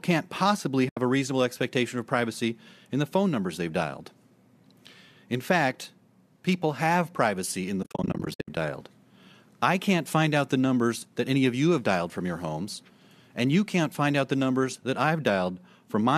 can't possibly have a reasonable expectation of privacy in the phone numbers they've dialed. In fact, people have privacy in the phone numbers they've dialed. I can't find out the numbers that any of you have dialed from your homes, and you can't find out the numbers that I've dialed from my